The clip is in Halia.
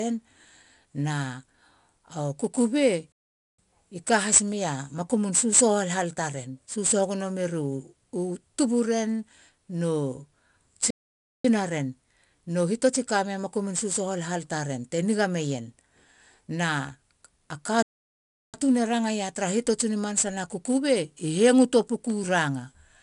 na u kukubei i ka hasmeia makumin susoho halhal taren. susoho meiru tuburen no tsinaren no hitots i kameia makumin susoho halhal taren te niga meiena a katun e rangaia tara hitotsini manasa na kukubei i hengo toa puku ranga.